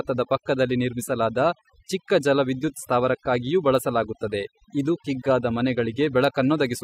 ಪಕ್ಕದಲ್ಲಿ ನಿರ್ಮಿಸಲಾದ ಚಿಕ್ಕ ಜಲ ವಿದ್ಯುತ್ ಸ್ಥಾವರಕ್ಕಾಗಿಯೂ ಬಳಸಲಾಗುತ್ತದೆ ಇದು ಕಿಗ್ಗಾದ ಮನೆಗಳಿಗೆ ಬೆಳಕನ್ನೊದಗಿಸುತ್ತದೆ.